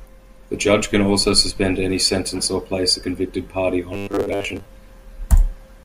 The judge can also suspend any sentence or place a convicted party on probation.